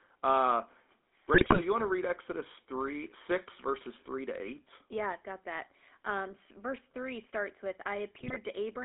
Uh, Rachel, you want to read Exodus 3, 6, verses 3 to 8? Yeah, I've got that. Um, verse 3 starts with I appeared to